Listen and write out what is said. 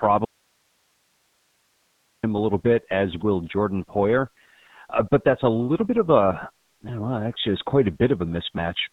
probably him a little bit, as will Jordan Poyer. Uh, but that's a little bit of a Eh, well, actually, it's quite a bit of a mismatch